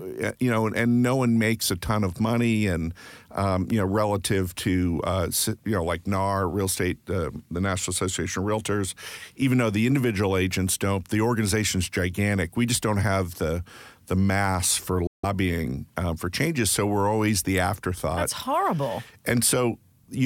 Uh, you know and no one makes a ton of money and um, you know relative to uh, you know like NAR real estate uh, the National Association of Realtors even though the individual agents don't the organization's gigantic we just don't have the the mass for lobbying uh, for changes so we're always the afterthought that's horrible and so you